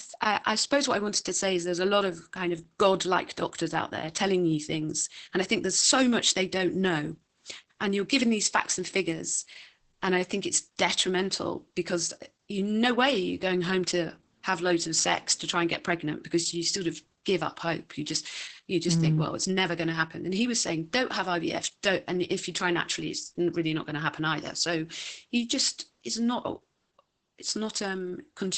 I suppose what I wanted to say is there's a lot of kind of godlike doctors out there telling you things, and I think there's so much they don't know, and you're given these facts and figures, and I think it's detrimental because you no way you're going home to have loads of sex to try and get pregnant because you sort of give up hope. You just you just mm. think, well, it's never going to happen. And he was saying, don't have IVF, don't. And if you try naturally, it's really not going to happen either. So you just it's not it's not um,